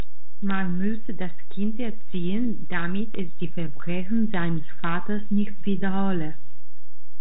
Man müsse das Kind erziehen, damit es die Verbrechen seines Vaters nicht wiederhole.